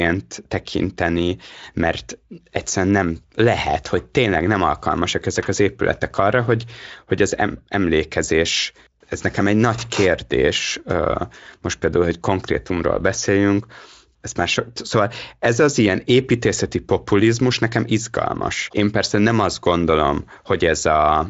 tekinteni, mert egyszerűen nem lehet, hogy tényleg nem alkalmasak ezek az épületek arra, hogy, hogy az emlékezés ez nekem egy nagy kérdés, most például, hogy konkrétumról beszéljünk, ez már so... Szóval ez az ilyen építészeti populizmus nekem izgalmas. Én persze nem azt gondolom, hogy ez a,